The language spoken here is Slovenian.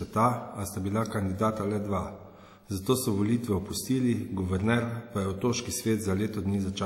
sveta, a sta bila kandidata le dva, zato so volitve opustili, guverner pa je otoški svet za leto dni